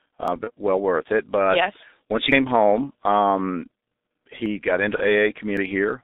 uh, but well worth it. But yes. once he came home, um, he got into AA community here